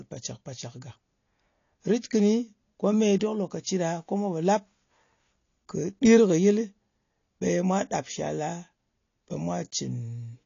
pàcàk-pàcàk gak. Rit kɨni, ko me dok lokaci ɗa ko mwa po lap kɨ ɗir kɨ yɨlɨ, ɓe ye mwa ɗap shala, ɓe mwa cɨn